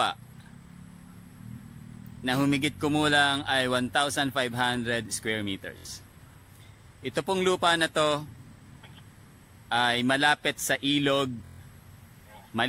na humigit kumulang ay 1,500 square meters. Ito pong lupa na to ay malapit sa ilog,